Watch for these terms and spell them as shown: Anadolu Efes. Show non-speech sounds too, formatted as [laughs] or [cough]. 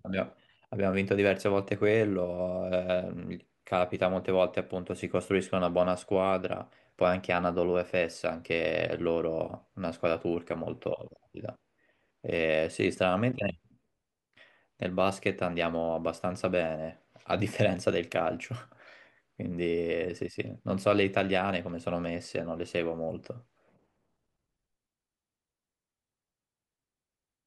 Abbiamo, abbiamo vinto diverse volte quello, ehm, capita molte volte appunto si costruiscono una buona squadra, poi anche Anadolu Efes, anche loro una squadra turca molto valida. E sì, stranamente nel basket andiamo abbastanza bene, a differenza del calcio. [laughs] Quindi sì, sì, non so le italiane come sono messe, non le seguo molto.